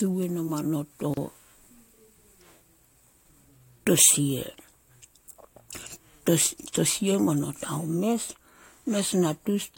tuwen o manot ao tosia, tos- tosia manot ao mes, mes o natus